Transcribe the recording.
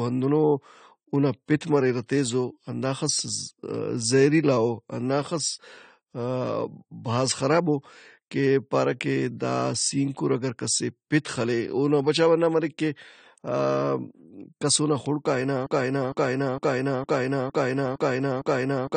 اوہندنو اونا پِت مریرہ تیزو، ہنداخس زہریلا او، ہنداخس آ- بھاز خرابو کہ پارہ کہ دا سینکر اگرکس ئے پِت خلے اون بچاؤ ہنّا مریک کہ آ- کس اونا خُڑک آ ہِںا